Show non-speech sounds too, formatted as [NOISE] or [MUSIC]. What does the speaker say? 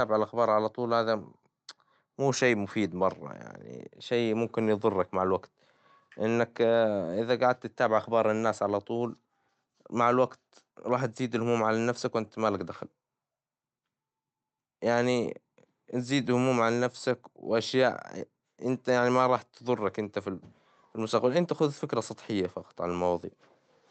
الأخبار على طول هذا [HESITATION] مو شي مفيد مرة يعني شي ممكن يضرك مع الوقت، إنك [HESITATION] إذا جعدت تتابع أخبار الناس على طول مع الوقت راح تزيد الهموم على نفسك وإنت ما لك دخل يعني تزيد الهموم على نفسك وأشياء إنت يعني ما راح تضرك إنت في المسبج إنت خذ فكرة سطحية فقط عن المواضيع.